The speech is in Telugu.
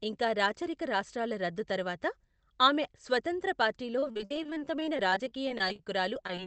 ఇంకా రాచరిక రాష్ట్రాల రద్దు తరువాత, ఆమె స్వతంత్ర పార్టీలో విజయవంతమైన రాజకీయ నాయకురాలు